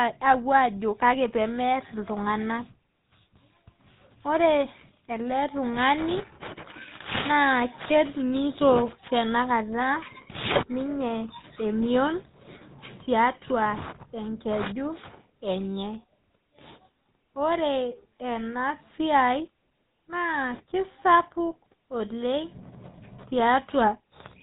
ajo kake pee meer iltunganak ore ele tung'ani naa keningito tenakata ninye emion tiatua ekeju enye ore ena siai naa kisapuk oleng tiatua .